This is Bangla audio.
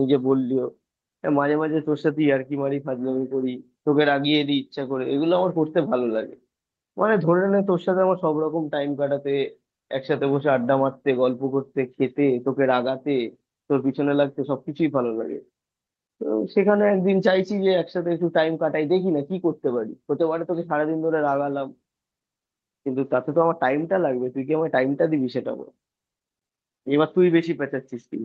নিজে বললিও হ্যাঁ, মাঝে মাঝে তোর সাথে ইয়ার্কি মারি ফাজলামি করি তোকে রাগিয়ে দিই ইচ্ছা করে এগুলো আমার করতে ভালো লাগে মানে ধরে নে তোর সাথে আমার সব রকম টাইম কাটাতে একসাথে বসে আড্ডা মারতে গল্প করতে খেতে তোকে রাগাতে তোর পিছনে লাগতে সবকিছুই ভালো লাগে তো সেখানে একদিন চাইছি যে একসাথে একটু টাইম কাটাই দেখি না কি করতে পারি হতে পারে তোকে সারাদিন ধরে রাগালাম কিন্তু তাতে তো আমার টাইমটা লাগবে তুই কি আমার টাইমটা দিবি সেটা বল এবার তুই বেশি পেঁচাচ্ছিস কিন্তু